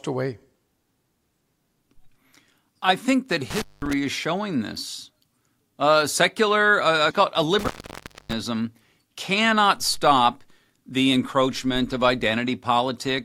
away. I think that history is showing this. Uh, secular uh, call it a libertarianism cannot stop the encroachment of identity politics